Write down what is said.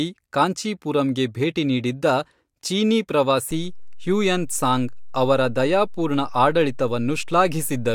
ಕಾಂಚೀಪುರಂಗೆ ಭೇಟಿ ನೀಡಿದ್ದ ಚೀನೀ ಪ್ರವಾಸಿ ಹ್ಯುಯೆನ್ ತ್ಸಾಂಗ್ ಅವರ ದಯಾಪೂರ್ಣ ಆಡಳಿತವನ್ನು ಶ್ಲಾಘಿಸಿದ್ದರು.